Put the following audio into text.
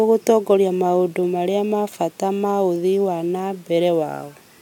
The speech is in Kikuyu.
gũtongoria maũndũ marĩa ma bata ma ũthii wa na mbere wao.